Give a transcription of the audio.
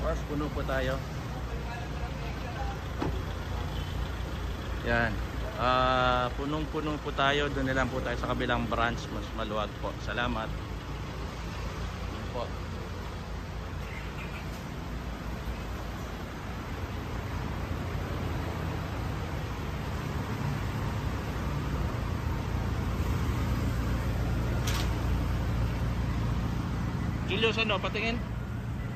Tapos puno po tayo. Yan. Uh, punong-puno po tayo. Doon nilang po tayo sa kabilang branch. Mas maluwag po. Salamat. Yan po. Kilos ano? Patingin.